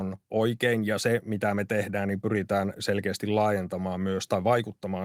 on oikein ja se, mitä me tehdään, niin pyritään selkeästi laajentamaan myös tai vaikuttamaan